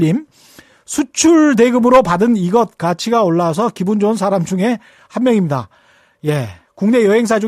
수출 대금으로 받은 이것 가치가 올라서 기분 좋은 사람 중에 한 명입니다. 예, 국내 여행사 중에